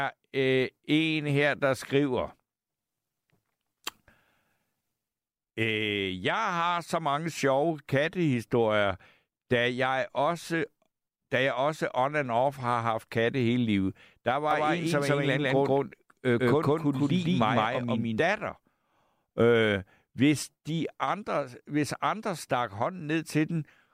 øh, en her, der skriver, øh, jeg har så mange sjove kattehistorier, da jeg også da jeg også on and off har haft katte hele livet. Der var en, som af en eller anden grund øh, kun kunne lide mig og min datter. Øh, hvis, de andre, hvis andre stak hånden ned til den,